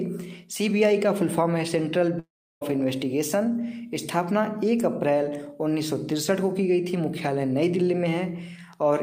CBI का full form है central of investigation स्थापना एक अप्रैल उन्नीस को की गई थी मुख्यालय नई दिल्ली में है और